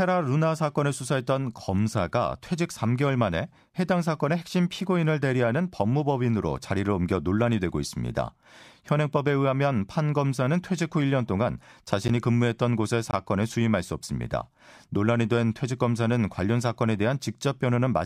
테라 루나 사건을 수사했던 검사가 퇴직 3개월 만에 해당 사건의 핵심 피고인을 대리하는 법무법인으로 자리를 옮겨 논란이 되고 있습니다. 현행법에 의하면 판 검사는 퇴직 후 1년 동안 자신이 근무했던 곳에 사건에 수임할 수 없습니다. 논란이 된 퇴직 검사는 관련 사건에 대한 직접 변호는